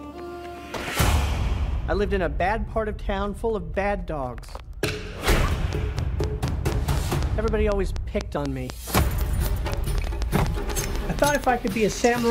I lived in a bad part of town full of bad dogs. Everybody always picked on me. I thought if I could be a samurai,